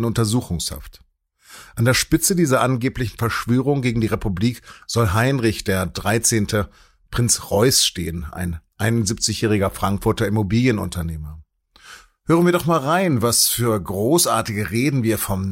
Untersuchungshaft. An der Spitze dieser angeblichen Verschwörung gegen die Republik soll Heinrich der 13. Prinz Reuß stehen, ein 71-jähriger Frankfurter Immobilienunternehmer. Hören wir doch mal rein, was für großartige Reden wir vom